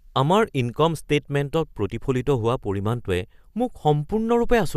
আমাৰ ইনকম ষ্টেটমেণ্টত প্ৰতিফলিত হোৱা পৰিমাণটোৱে মোক সম্পূৰ্ণৰূপে